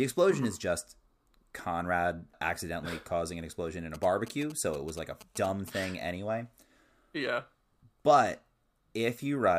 explosion is just Conrad accidentally causing an explosion in a barbecue, so it was like a dumb thing anyway. Yeah. But if you